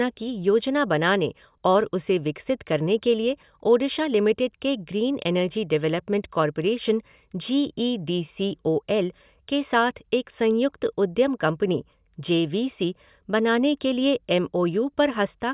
की योजना बनाने और उसे विकसित करने के लिए ओडिशा लिमिटेड के green energy development corporation G E D C O L के साथ एक संयुक्त उद्यम कंपनी जे वी सी बनाने के लिए एम ओ यू पर हस्ताक्षर